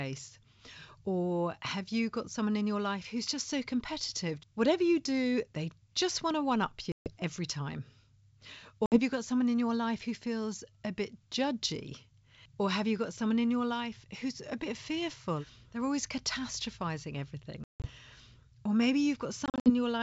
face. Or have you got someone in your life who's just so competitive? Whatever you do, they just want to one up every time. Or have you got someone in your life who feels a bit judgy? Or have you got someone in your life who's a bit fearful? They're always catastrophizing everything. Or maybe you've got someone in your life